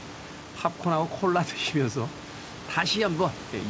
팝콘하고 콜라 드시면서 다시 한번